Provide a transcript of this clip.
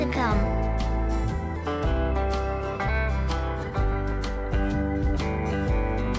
Mexico.